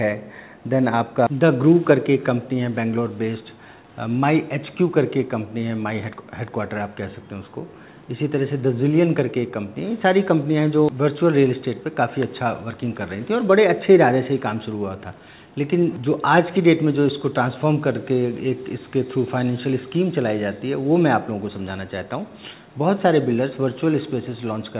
है देन आपका द ग्रू करके कंपनी है Bangalore based my H Q करके कंपनी है माई हेडक्वार्टर आप कह सकते हैं उसको इसी तरह से द जिलियन करके एक कंपनी है सारी कंपनियाँ हैं जो वर्चुअल रियल इस्टेट पे काफ़ी अच्छा वर्किंग कर रही थी और बड़े अच्छे इरादे से ही काम शुरू हुआ था लेकिन जो आज की डेट में जो इसको ट्रांसफॉर्म करके एक इसके थ्रू फाइनेंशियल स्कीम चलाई जाती है वो मैं आप लोगों को समझाना चाहता हूँ बहुत सारे बिल्डर्स वर्चुअल स्पेसेस लॉन्च कर